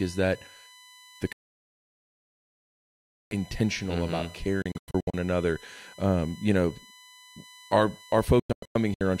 is that the intentional mm-hmm. about caring for one another. Um, you know, our our folks aren't coming here on